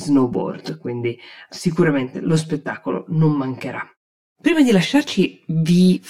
snowboard, quindi sicuramente lo spettacolo non mancherà. Prima di lasciarci vi